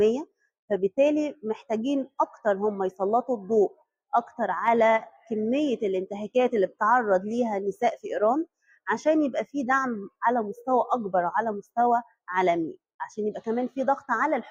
فبالتالي محتاجين اكتر هم يسلطوا الضوء اكتر على كميه الانتهاكات اللي بتعرض ليها النساء في ايران عشان يبقى في دعم على مستوى اكبر وعلى مستوى عالمي عشان يبقى كمان في ضغط على